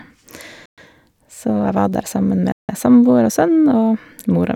Så jeg var der sammen med samboer og sønn og mora